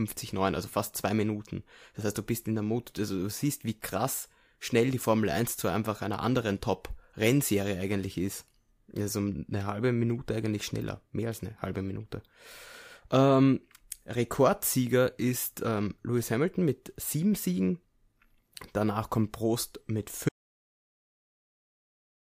also fast zwei Minuten. Das heißt, du bist in der Moto, also du siehst, wie krass schnell die Formel 1 zu einfach einer anderen Top-Rennserie eigentlich ist. Also eine halbe Minute eigentlich schneller, mehr als eine halbe Minute. Ähm, Rekordsieger ist ähm, Lewis Hamilton mit sieben Siegen. Danach kommt Prost mit fünf weit